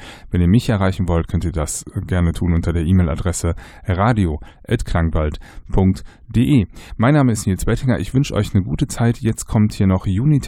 Wenn ihr mich erreichen wollt, könnt ihr das gerne tun unter der E-Mail-Adresse radio.klangwald.de www.ftf.de. Mein Name ist Nils Bettinger. Ich wünsche euch eine gute Zeit. Jetzt kommt hier noch Unitary